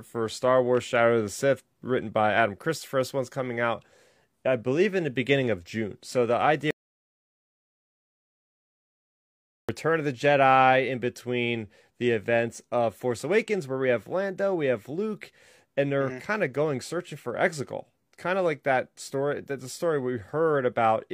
for Star Wars Shadow of the Sith, written by Adam Christopher. This one's coming out, I believe, in the beginning of June. So the idea Return of the Jedi, in between the events of Force Awakens, where we have Lando, we have Luke, and they're mm-hmm. kind of going searching for Exegol, kind of like that story that the story we heard about